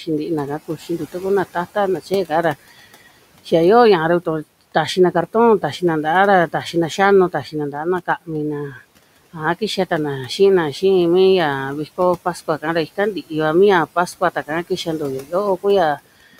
ntiina'ka kuxintu, ta ku na tata na cheje'ka ra xia yoo ña'a ra vitu taxina carton taxina ntaara, taxina xianu taxina ntaana kamina, aja kixa tana xiina xi'i mii ya viko pascua'ka ra ika ntiva mi ya pascuata kaa kixiantu, ya yo'o kuya